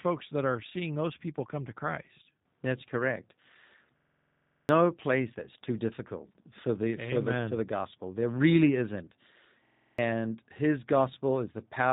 folks that are seeing those people come to Christ. That's correct. no place that's too difficult for the for the for the gospel. There really isn't. And his gospel is the power